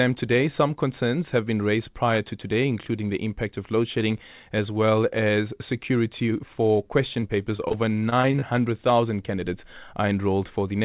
today. Some concerns have been raised prior to today, including the impact of load shedding as well as security for question papers. Over 900,000 candidates are enrolled for the